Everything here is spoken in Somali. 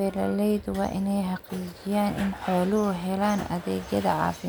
Beeraleydu waa inay xaqiijiyaan in xooluhu helaan adeegyada